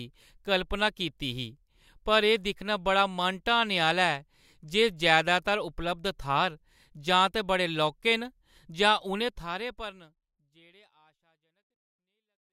कल्पना कीती ही, पर एह् दिक्खना बड़ा मन ढाने आह्‌ला ऐ जे जैदातर उपलब्ध थाह्‌र जां ते बड़े लौह्के न जां उ'नें थाह्‌रें पर न जेह्ड़े आशाजनक नेईं लगदे